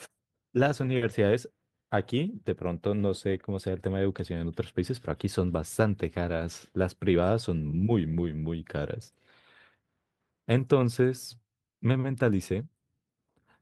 Las universidades aquí, de pronto no sé cómo sea el tema de educación en otros países, pero aquí son bastante caras. Las privadas son muy, muy, muy caras. Entonces, me mentalicé.